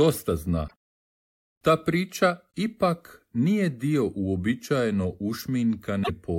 dosta zna. Ta priča ipak nije dio uobičajeno ušminkane